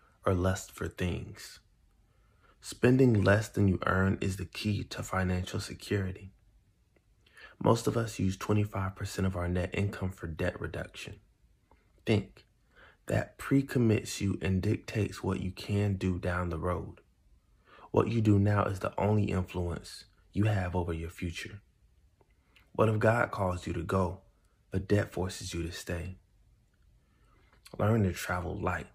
or lust for things. Spending less than you earn is the key to financial security. Most of us use 25% of our net income for debt reduction. Think that pre commits you and dictates what you can do down the road. What you do now is the only influence you have over your future. What if God calls you to go, but debt forces you to stay? Learn to travel light,